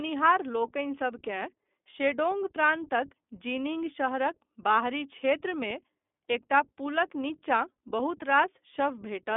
रहनिहार लोकनिसभकेँ, शेडोंग प्रान्तक जीनिंग शहरक बाहरी क्षेत्रमे एकटा पुलक नीचाँ बहुत रास शव भेटल।